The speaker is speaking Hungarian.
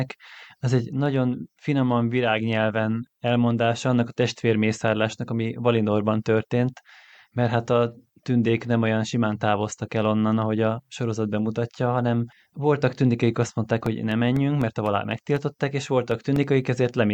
az egy nagyon finoman virágnyelven elmondása annak a testvérmészárlásnak, ami Valinorban történt, mert hát a tündék nem olyan simán távoztak el onnan, ahogy a sorozat bemutatja, hanem voltak tündékeik azt mondták, hogy nem menjünk, mert a valá megtiltották, és voltak tündékeik, ezért